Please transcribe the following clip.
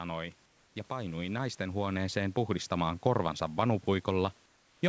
sanoi, ja painui naisten huoneeseen puhdistamaan korvansa vanupuikolla,